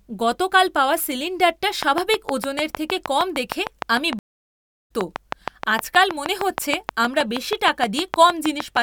গতকাল পাওয়া সিলিণ্ডারটা স্বাভাবিক ওজনের থেকে কম দেখে আমি আজকাল মনে হচ্ছে আমরা বেশি টাকা দিয়ে কম জিনিস